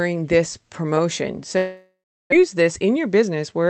during this promotion. So, use this in your business